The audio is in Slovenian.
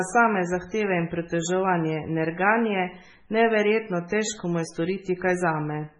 same zahteve in pritoževanje, nerganje, neverjetno težko mu je storiti kaj zame.